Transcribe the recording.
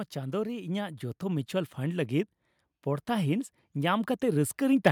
ᱪᱟᱸᱫᱳ ᱨᱮ ᱤᱧᱟᱹᱜ ᱡᱚᱛᱚ ᱢᱤᱭᱩᱪᱩᱣᱟᱞ ᱯᱷᱟᱱᱰ ᱞᱟᱹᱜᱤᱫ ᱯᱚᱲᱛᱟᱦᱤᱸᱥ ᱧᱟᱢ ᱠᱟᱛᱮ ᱨᱟᱹᱥᱠᱟᱹ ᱨᱮᱧ